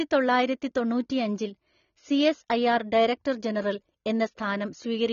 ആയിരത്തിതൊള്ളായിരത്തിതൊണ്ണൂറ്റിയഞ്ചില്‍ CSIR‍. Director general എന്ന സ്ഥാനം സ്വീകരിക്കാൻ